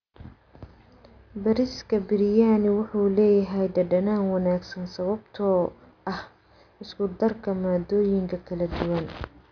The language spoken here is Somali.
Bariiska Biryani wuxuu leeyahay dhadhan wanaagsan sababtoo ah isku darka maaddooyinka kala duwan.